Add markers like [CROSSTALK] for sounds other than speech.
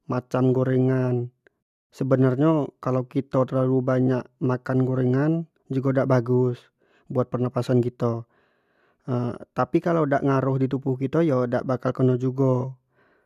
macam gorengan, sebenar nyo kalua kito terlalu banyak makan gorengan jugo dak bagus buat pernapasan kito [HESITATION] tapi kalua dak ngaruh di tubuh kito yo dak bakal keno jugo,